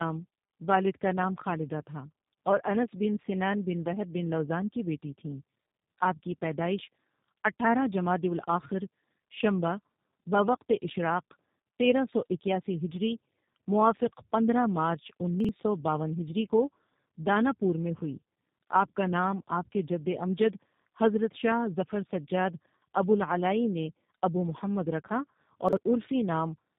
نام، والدہ کا نام خالدہ تھا اور انس بن سنان بن وہب بن لوذان کی بیٹی تھیں آپ کی پیدائش اٹھارہ جمادی الآخر شنبہ بوقت اشراق تیرہ سو اِکیاسی ہجری موافق پندرہ مارچ انیس سو باون ہجری کو داناپور میں ہوئی، آپ کا نام آپ کے جدامجد حضرت شاہ ظفرسجاد ابوالعلائی نے ابومحمد رکھا اور عرفی نام